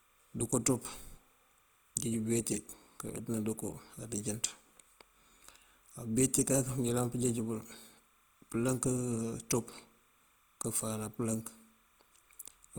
ndënko ţop kënjeej bëweeti kaweetëna ţënko andënjënţ. Á bëweeti kak mëyëlan pënjeej bël pëlënk ţop këfawëna pëlënk. Á